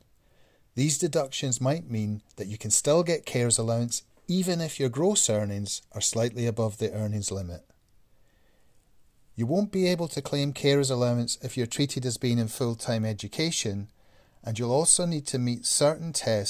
These deductions might mean that you can still get Carers Allowance even if your gross earnings are slightly above the earnings limit. You won't be able to claim carer's allowance if you're treated as being in full time education, and you'll also need to meet certain tests